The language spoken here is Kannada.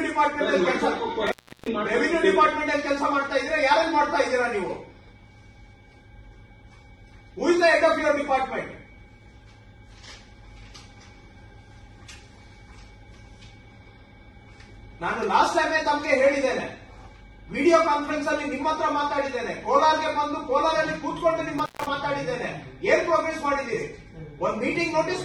ಡಿಪಾರ್ಟ್ಮೆಂಟ್ ಅಲ್ಲಿ ಕೆಲಸ ರೆವಿನ್ಯೂ ಡಿಪಾರ್ಟ್ಮೆಂಟ್ ಅಲ್ಲಿ ಕೆಲಸ ಮಾಡ್ತಾ ಇದ್ರೆ ಯಾರು ಮಾಡ್ತಾ ಇದ್ದೀರಾ ನೀವು who is the head of your department ನಾನು ಲಾಸ್ಟ್ ಟೈಮೇ ತಮಗೆ ಹೇಳಿದ್ದೇನೆ ವಿಡಿಯೋ ಕಾನ್ಫರೆನ್ಸ್ ಅಲ್ಲಿ ನಿಮ್ಮ ಹತ್ರ ಮಾತಾಡಿದ್ದೇನೆ ಕೋಲಾರ್ಗೆ ಬಂದು ಕೋಲಾರಲ್ಲಿ ಕೂತ್ಕೊಂಡು ನಿಮ್ಮ ಮಾತಾಡಿದ್ದೇನೆ ಏನ್ ಪ್ರೋಗ್ರೆಸ್ ಮಾಡಿದ್ದೀರಿ ಒಂದು ಮೀಟಿಂಗ್ ನೋಟಿಸ್